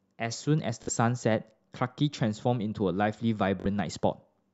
as soon as the sun set Clarke Quay transform into a lively vibrant night spot